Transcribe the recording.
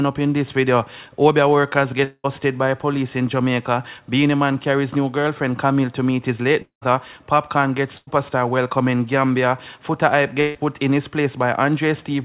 up in this video. Obeah workers gets busted by police in Jamaica. Beenie Man carries new girlfriend Camille to meet his late mother. Popcaan gets superstar welcome in Gambia. Foota Hype gets put in his place by Andre Stevens